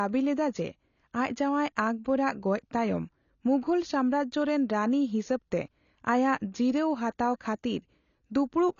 ᱫᱟᱹᱵᱤ ᱞᱮᱫᱟ ᱡᱮ, ᱟᱪ ᱡᱟᱣᱟᱭ ᱟᱠᱵᱚᱨᱟᱜ ᱜᱚᱡ ᱛᱟᱭᱚᱢ ᱢᱩᱜᱷᱚᱞ ᱥᱟᱢᱢᱨᱟᱡᱽᱡᱚ ᱨᱮᱱ ᱨᱟᱹᱱᱤ ᱦᱤᱥᱟᱹᱵᱛᱮ ᱟᱭᱟᱜ ᱡᱤᱨᱟᱹᱣ ᱦᱟᱛᱟᱣ ᱠᱷᱟᱹᱛᱤᱨ ᱫᱯᱩᱲᱩᱯ